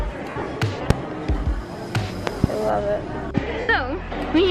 I love it. So, we